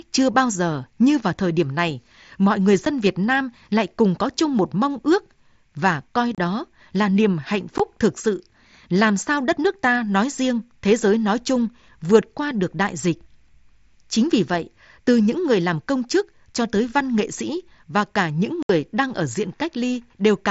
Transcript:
chưa bao giờ như vào thời điểm này, mọi người dân Việt Nam lại cùng có chung một mong ước và coi đó là niềm hạnh phúc thực sự. Làm sao đất nước ta nói riêng, thế giới nói chung vượt qua được đại dịch. Chính vì vậy, từ những người làm công chức cho tới văn nghệ sĩ và cả những người đang ở diện cách ly đều cảm